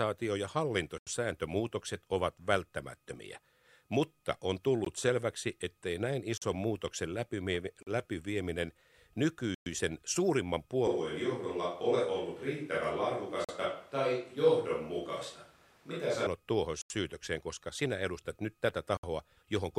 ja hallintosääntömuutokset ovat välttämättömiä, mutta on tullut selväksi, ettei näin ison muutoksen läpivieminen nykyisen suurimman puolueen johdolla ole ollut riittävän laadukasta tai johdonmukaista. Mitä sanot tuohon syytökseen, koska sinä edustat nyt tätä tahoa, johon